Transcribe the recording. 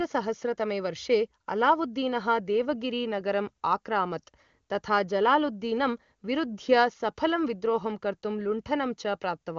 तमे वर्षे, अलावुद्दीनः देवगिरि नगरम् आक्रामत्, तथा जलालुद्दीनं विरुद्ध्य सफलं विद्रोहं कर्तुं लुण्ठनं च प्राप्तवान्।